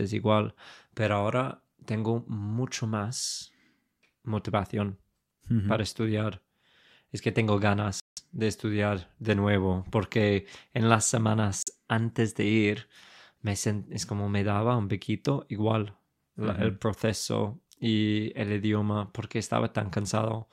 igual, pero ahora tengo mucho más motivación para estudiar. Es que tengo ganas de estudiar de nuevo, porque en las semanas antes de ir, es como me daba un poquito igual el proceso y el idioma porque estaba tan cansado.